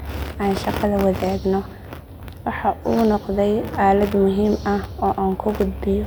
aan shaqada wadaagno. Waxa uu noqday aalad muhiim ah oo aan ku gudbiyo